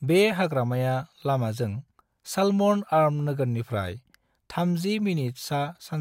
बे हाग्रामाया लामाजों साल्मोन आर्म नोगोरनि प्राय 30 मिनिट सा-सानजायाव